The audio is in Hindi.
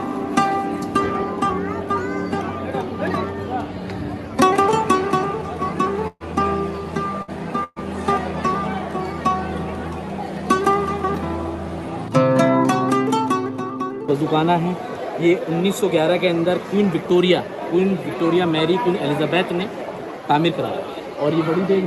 दुकाना है ये 1911 के अंदर queen Victoria queen Victoria Mary queen Elizabeth ने तामीर कराया और ये बड़ी देख